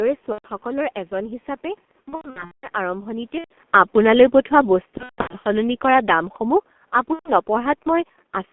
চোৱাসকলৰ এজন হিচাপে এই মাহৰ আৰম্ভণিতে আপোনালৈ পঠোৱা বস্তুৰ সালসলনি কৰা দামসমূহ আপুনি নপঢ়াত মই